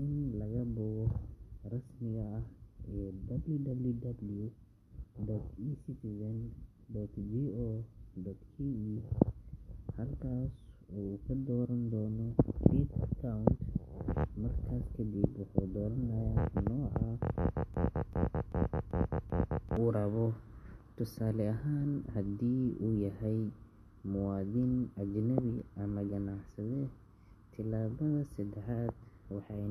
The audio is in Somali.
in la galo bogga rasmiga ah ee www.ecitizen.go.ke, halkaasoo uu ka dooran doono "Create Account". Markaas kadib, wuxuu dooranayaa nooca uu rabo, tusaale ahaan haddii uu yahay muwaadin, ajnabi ama ganacsade. Tillaabada saddexaad waxay